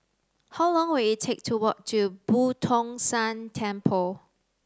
how long will it take to walk to Boo Tong San Temple